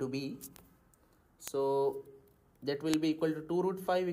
b so that will be equal to 2 root 5